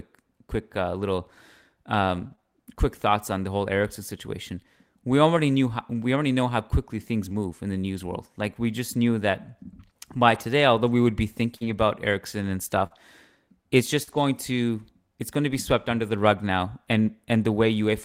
quick quick uh, little um, quick thoughts on the whole Eriksen situation. We already knew how, we already know how quickly things move in the news world. Like we just knew that by today, although we would be thinking about Eriksen and stuff, it's just going to it's going to be swept under the rug now and and the way UEFA